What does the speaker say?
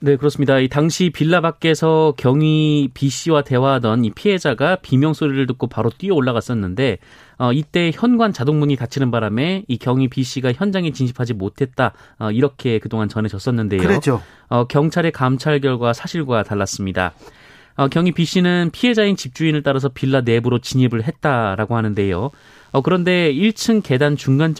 네, 그렇습니다. 이 당시 빌라 밖에서 경위 B 씨와 대화하던 이 피해자가 비명 소리를 듣고 바로 뛰어 올라갔었는데 어, 이때 현관 자동문이 닫히는 바람에 이 경위 B 씨가 현장에 진입하지 못했다 어, 이렇게 그동안 전해졌었는데요. 그렇죠. 어, 경찰의 감찰 결과 사실과 달랐습니다. 어, 경희 B 씨는 피해자인 집주인을 따라서 빌라 내부로 진입을 했다라고 하는데요. 어, 그런데 1층 계단 중간쯤